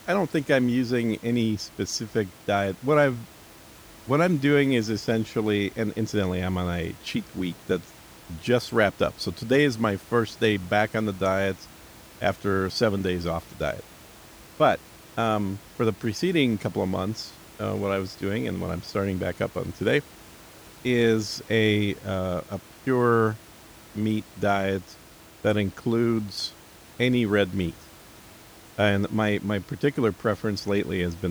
I don't think I'm using any specific diet. What I've what I'm doing is essentially, and incidentally, I'm on a cheat week that's just wrapped up. So today is my first day back on the diet after seven days off the diet. But um, for the preceding couple of months, uh, what I was doing and what I'm starting back up on today is a uh, a pure meat diet that includes any red meat. And my my particular preference lately has been